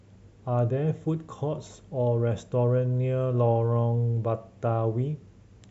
are there food courts or restaurant near Lorong Batawi